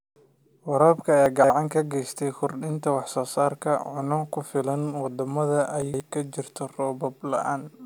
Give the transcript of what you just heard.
Waraabka ayaa gacan ka geysta kordhinta wax soo saarka cunno ku filan wadamada ay ka jirto roob la'aanta.